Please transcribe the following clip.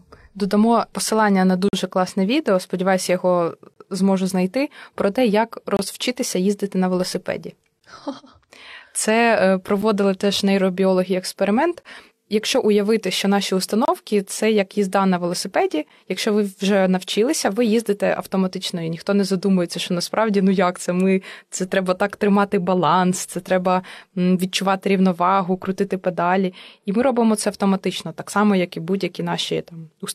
Додамо посилання на дуже класне відео. Сподіваюся, його зможу знайти про те, як розвчитися їздити на велосипеді. Це е, проводили теж нейробіологи експеримент. Якщо уявити, що наші установки це як їзда на велосипеді. Якщо ви вже навчилися, ви їздите автоматично, і ніхто не задумується, що насправді ну як це ми це треба так тримати баланс, це треба відчувати рівновагу, крутити педалі. І ми робимо це автоматично, так само, як і будь-які наші там